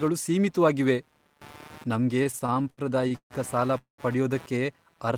ಸೀಮಿತ್ವಾಗಿವೆ! ನಮ್ಗೆ ಸಾಂಪ್ರದಾಯಿಕ ಸಾಲ ಪಡ್ಯೋದಕ್ಕೆ